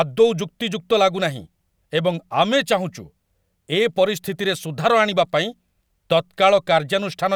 ଆଦୌ ଯୁକ୍ତିଯୁକ୍ତ ଲାଗୁନାହିଁ ଏବଂ ଆମେ ଚାହୁଁଛୁ ଏ ପରିସ୍ଥିତିରେ ସୁଧାର ଆଣିବା ପାଇଁ ତତ୍କାଳ କାର୍ଯ୍ୟାନୁଷ୍ଠାନ